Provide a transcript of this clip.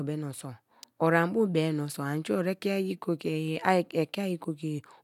be meniso o an bu be meniso anju o ekea go-go-ye, a ekea go-go-ye